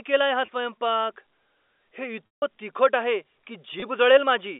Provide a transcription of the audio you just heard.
केलाय हा स्वयंपाक? हे इतकं तिखट आहे की जीभ जळेल माझी.